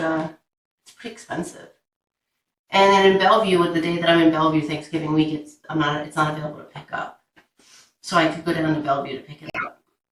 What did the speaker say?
a. It's pretty expensive. And then in Bellevue, with the day that I'm in Bellevue Thanksgiving week, it's I'm not. It's not available to pick up. So I could go down to Bellevue to pick it up